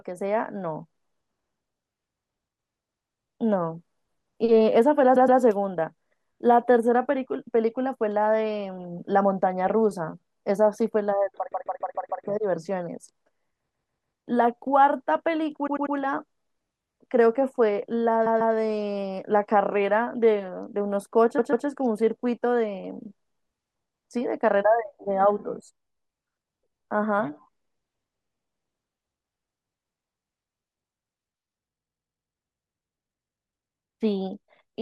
que sea, no, no. Y eh, esa fue la segunda. La tercera pericu- película fue la de mm, La montaña rusa, esa sí fue la del parque de diversiones. La cuarta película creo que fue la de la carrera de, de unos coches, como un circuito de, sí, de carrera de, de autos. Ajá, sí.